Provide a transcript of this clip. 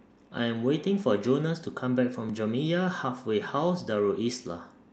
I Am waiting For Jonas to Come Back from Jamiyah Halfway House Darul Islah